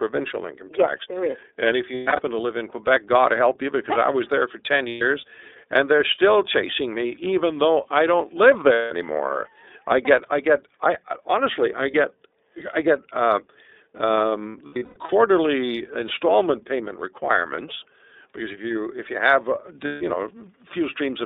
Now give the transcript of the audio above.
provincial income tax. Yes, there is. And if you happen to live in Quebec, God help you, because I was there for 10 years, and they're still chasing me, even though I don't live there anymore. I get, I get, I honestly, I get I get uh, um, the the quarterly installment payment requirements because if you if you have uh, you know few streams